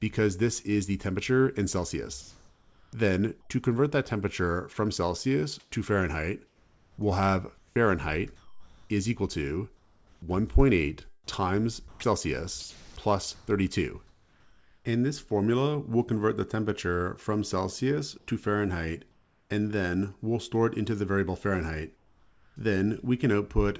because this is the temperature in Celsius. Then to convert that temperature from Celsius to Fahrenheit, we'll have Fahrenheit is equal to 1.8 times Celsius plus 32. In this formula, we'll convert the temperature from Celsius to Fahrenheit, and then we'll store it into the variable Fahrenheit. Then we can output